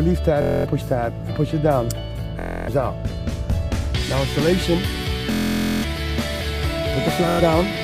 release tab push tab. You push it down, and comes out. Now installation, put the flap down,